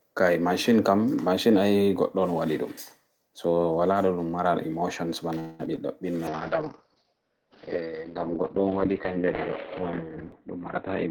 Kai macin kam goɗɗo on waɗi ɗum so wala no ɗum mara emotions ɓana inno aɗama ngam goɗɗo on waɗi kanju waɗi ɗum marata